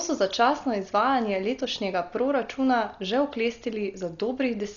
so začasno izvajanje letošnjega proračuna že oklestili za dobrih